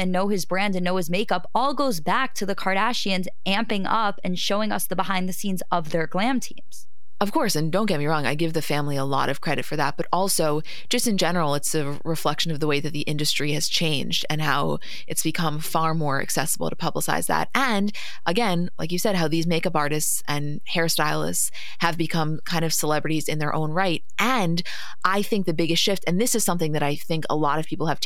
and know his brand and know his makeup all goes back to the Kardashians amping up and showing us the behind the scenes of their glam teams. Of course, and don't get me wrong, I give the family a lot of credit for that, but also just in general, it's a reflection of the way that the industry has changed and how it's become far more accessible to publicize that. And again, like you said, how these makeup artists and hairstylists have become kind of celebrities in their own right. And I think the biggest shift, and this is something that I think a lot of people have